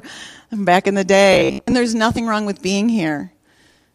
back in the day, and there's nothing wrong with being here